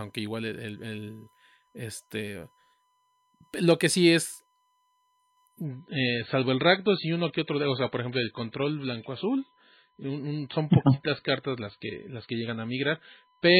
aunque igual el, este, lo que sí es, mm, eh, salvo el Ractos y uno que otro, o sea, por ejemplo, el control blanco-azul, son poquitas cartas las que, las que llegan a migrar, pero